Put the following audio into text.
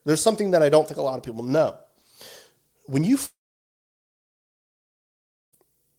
There's something that I don't think a lot of people know. When you